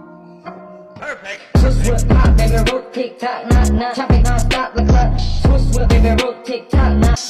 Perfect. Twist with pop, baby, Roach, tick tock, stop a clock. Twist baby, roach tick tock, knock